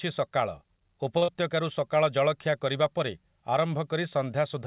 ସକାଳ, ଉପତ୍ୟକାରୁ ସକାଳ ଜଳଖିଆ କରିବା ପରେ ଆରମ୍ଭ କରି ସନ୍ଧ୍ୟା ସୁଦ୍ଧା